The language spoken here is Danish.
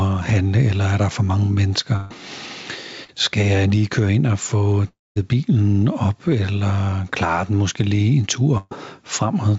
og handle, eller er der for mange mennesker? Skal jeg lige køre ind og få tanket bilen op, eller klare den måske lige en tur frem og